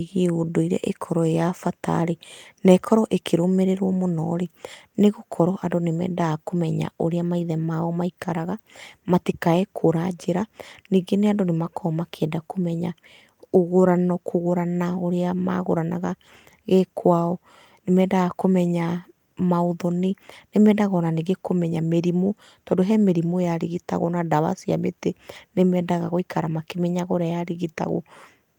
ĩgiĩ ũndũire ĩkorwo ĩ ya bata rĩ, na ĩkorwo ĩkĩrũmĩrĩrwo mũno rĩ, nĩ gũkorwo andũ nĩ mendaga kũmenya ũrĩa maithe mao maikaraga, matikae kũra njĩra. Ningĩ andũ nĩ makoragwo makĩenda kũmenya ũgũrano, kũgũrana ũrĩa magũranaga gĩkwao, nĩ mendaga kũmenya maũthoni, nĩ mendaga o na ningĩ kũmenya mĩrimũ tondũ he mĩrimũ yarigitagwo na ndawa cia mĩtĩ, nĩ mendaga gũikara makĩmenyaga ũrĩa yarigitagwo,